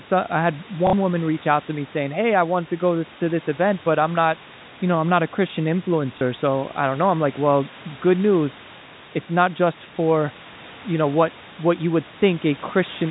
so, I had one woman reach out to me saying, "Hey, I want to go to this event, but I'm not, you know, I'm not a Christian influencer, so I don't know." I'm like, "Well, good news. It's not just for, you know, what what you would think a Christian